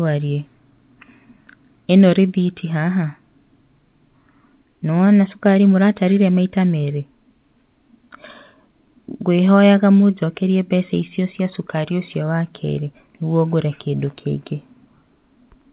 twarie. Ĩno rithiti haha, nĩwona cũkari mũratarire maita merĩ? Ngwĩhoyaga mũnjokerie mbeca icio cia cukari wa kerĩ nĩguo ngũre kĩndũ kĩngĩ.